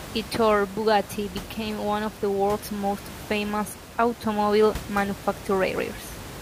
Ettore Bugatti became one of the world's most famous automobile manufacturers.